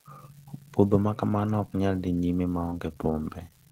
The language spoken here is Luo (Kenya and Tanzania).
Budho makama ok nyal dhi nyime maonge thumbe.